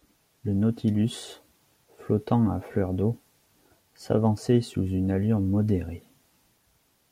Le Nautilus, flottant à fleur d’eau, s’avançait sous une allure modérée.